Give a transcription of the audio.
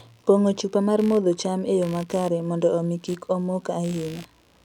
Pong'o chupa mar modho cham e yo makare mondo omi kik omok ahinya.